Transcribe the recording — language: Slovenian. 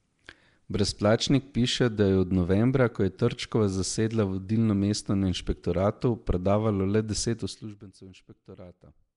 Brezplačnik piše, da je od novembra, ko je Trčkova zasedla vodilno mesto na inšpektoratu, predavalo le deset uslužbencev inšpektorata.